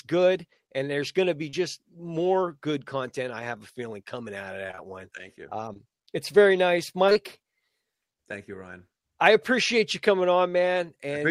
good. And there's going to be just more good content, I have a feeling, coming out of that one. Thank you. Um, it's very nice. Mike. Thank you, Ryan. I appreciate you coming on, man. And